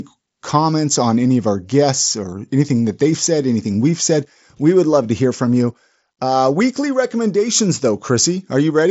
comments on any of our guests or anything that they've said, anything we've said. We would love to hear from you. Uh, weekly recommendations, though, Chrissy. Are you ready?